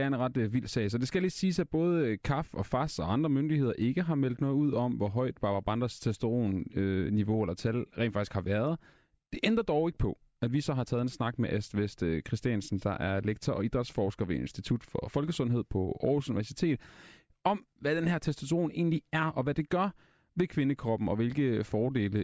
er en ret øh, vild sag. Så det skal lige siges, at både øh, KAF og FAS og andre myndigheder ikke har meldt noget ud om, hvor højt Barbara Bandas testosteronniveau øh, eller tal rent faktisk har været. Det ændrer dog ikke på, at vi så har taget en snak med Est Vest øh, Christiansen, der er lektor og idrætsforsker ved Institut for Folkesundhed på Aarhus Universitet, om hvad den her testosteron egentlig er, og hvad det gør ved kvindekroppen, og hvilke fordele